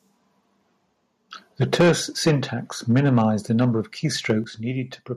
The terse syntax minimized the number of keystrokes needed to